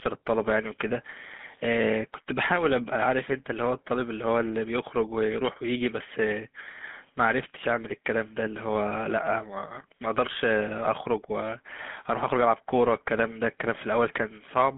أشطر الطلبة يعني وكده آه، كنت بحاول أبقى عارف أنت اللي هو الطالب اللي هو اللي بيخرج ويروح ويجي بس آه، ما عرفتش أعمل الكلام ده اللي هو لأ ما ما أقدرش أخرج وأروح أخرج ألعب كورة الكلام ده الكلام في الأول كان صعب